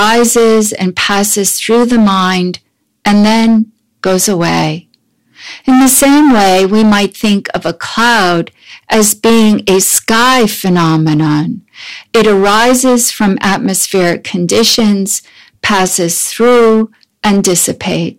arises and passes through the mind and then goes away. In the same way, we might think of a cloud as being a sky phenomenon. It arises from atmospheric conditions, passes through, and dissipates.